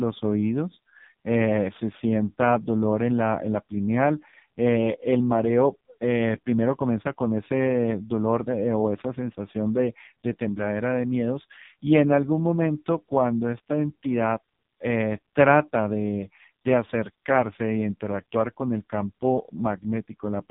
los oídos, eh, se sienta dolor en la, pineal, eh, el mareo primero comienza con ese dolor o esa sensación de, tembladera de miedos y en algún momento cuando esta entidad trata de, de acercarse y interactuar con el campo magnético de la